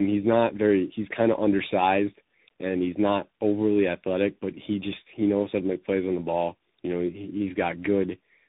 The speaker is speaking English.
he's not very, he's kind of undersized and he's not overly athletic, but he just, he knows how to make plays on the ball. You know, he's got good,